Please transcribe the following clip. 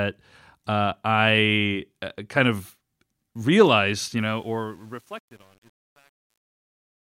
uh, I uh, kind of realized, you know, or reflected on is the fact that